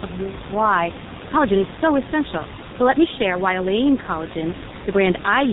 of why collagen is so essential. So let me share why Elaine Collagen, the brand I